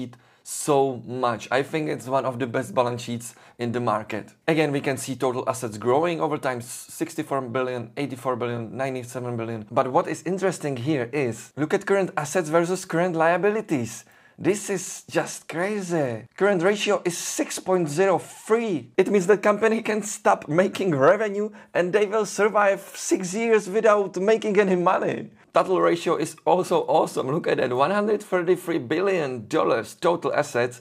so much. I think it's one of the best balance sheets in the market. Again, we can see total assets growing over time, 64 billion, 84 billion, 97 billion. But what is interesting here is, look at current assets versus current liabilities. This is just crazy. Current ratio is 6.03. It means the company can stop making revenue and they will survive 6 years without making any money. Total ratio is also awesome. Look at that, 133 billion dollars total assets